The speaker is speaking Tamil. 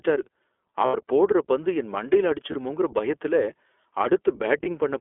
அவர் போடுற பந்து என் மண்டைல அடிச்சிடுமோங்கற பயத்துல அடுத்து பேட்டிங் பண்ண